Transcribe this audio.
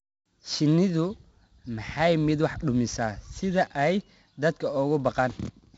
Shinnidu maaha mid wax dumisa sida ay dadku uga baqaan.